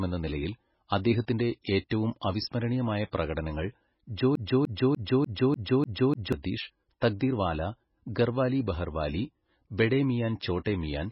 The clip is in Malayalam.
നിലയിൽ അദ്ദേഹത്തിന്റെ ഏറ്റവും അവിസ്മരണീയമായ പ്രകടനങ്ങൾ ജോ ഗർദിഷ്, തക്ദീർവാല, ഗർവാലി ബഹർവാലി, ബഡേ മിയാൻ ചോട്ടെ മിയാൻ,